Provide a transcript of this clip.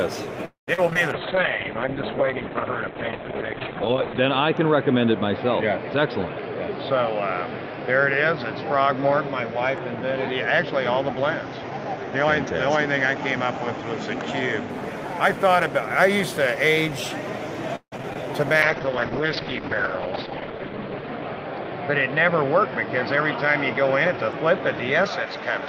yes. It will be the same. I'm just waiting for her to paint the picture. Oh, then I can recommend it myself. Yes. It's excellent. So uh, there it is. It's Frogmore. My wife invented it. Actually, all the blends. The only, the only thing I came up with was a cube. I thought about, I used to age tobacco and whiskey barrels. But it never worked because every time you go in it to flip it, the essence comes